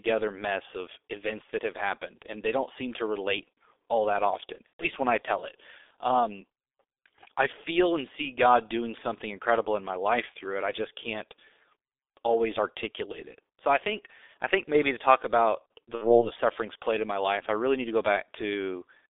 together mess of events that have happened and they don't seem to relate all that often least when i tell it um, i feel and see god doing something incredible in my life through it i just can't always articulate it so I think I think maybe to talk about the that suffering's played in my life, I really need to go back to